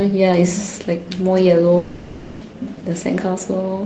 ya it's like more yellowish the sandcastle